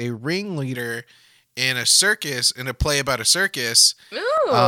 a ringleader in a circus in a play about a circus. Ooh. Um,